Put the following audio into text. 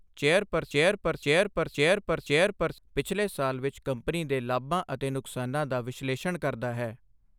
Chairperson ਪਿਛਲੇ ਸਾਲ ਵਿੱਚ ਕੰਪਨੀ ਦੇ ਲਾਭਾਂ ਅਤੇ ਨੁਕਸਾਨਾਂ ਦਾ ਵਿਸ਼ਲੇਸ਼ਣ ਕਰਦਾ ਹੈ।